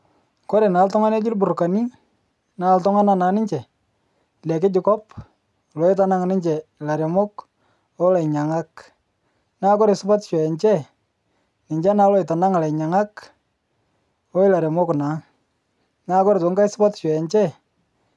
Kore naa ltung'ana loji lburukani naa ltung'ana naa ninche le kiji nkopi loitanang' ninche laremok oloinyang'ak. Naa kore supatisho enche ninche naa loitanang' lainyak olaremok naa. Naa kore aitoki nkae supatisho enche,